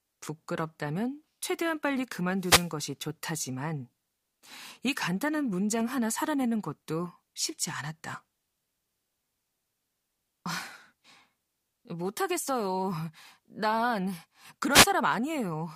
부끄럽다면 최대한 빨리 그만두는 것이 좋다지만 이 간단한 문장 하나 살아내는 것도 쉽지 않았다. 아, 못하겠어요. 난 그런 사람 아니에요.